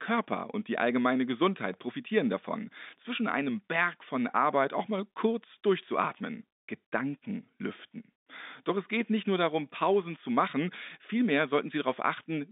Körper und die allgemeine Gesundheit profitieren davon. Zwischen einem Berg von Arbeit auch mal kurz durchzuatmen, Gedanken lüften. Doch es geht nicht nur darum, Pausen zu machen, vielmehr sollten Sie darauf achten,